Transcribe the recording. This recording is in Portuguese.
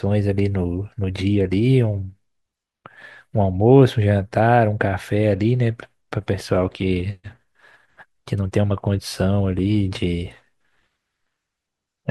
ali no, no dia ali, um, um almoço, um jantar, um café ali, né, pra, pra pessoal que, que não tem uma condição ali de